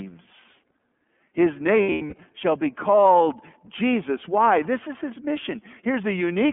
His name shall be called Jesus. Why? This is his mission. Here's a unique